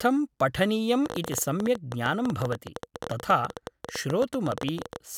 पठनीयम् इति सम्यक् ज्ञानं भवति तथा श्रोतुमपि